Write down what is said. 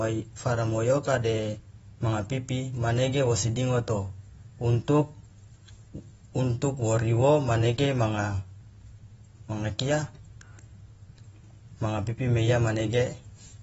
faramoi oka de manga pipi manege wosi dingoto untuk untuk wo riwo manege manga manga kia manga meiya manege.